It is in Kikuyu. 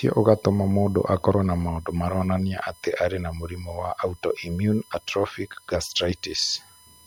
ũgatũma mũndũ akorũo na maũndũ maronania atĩ arĩ na mũrimũ wa autoimmune atrophic gastritis.